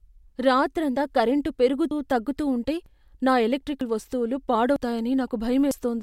రాత్రంతా కరెంటు పెరుగుతూ తగ్గుతూ ఉంటే నా ఎలక్ట్రికల్ వస్తువులు పాడవుతాయని నాకు భయమేస్తోంది.